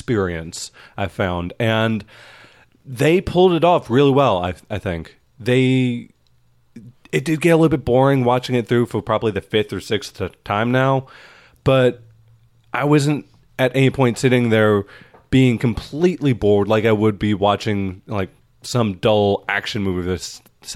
experience. I found, and they pulled it off really well. I I think they it did get a little bit boring watching it through for probably the fifth or sixth time now, but I wasn't at any point sitting there being completely bored like I would be watching like some dull action movie this